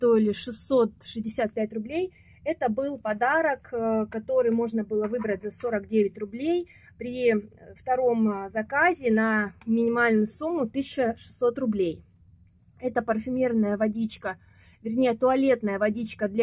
стоили 665 рублей. Это был подарок, э, который можно было выбрать за 49 рублей при э, втором э, заказе на минимальную сумму 1600 рублей. Это парфюмерная водичка, вернее туалетная водичка для